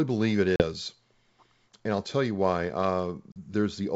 believe it is and I'll tell you why. Uh, there's the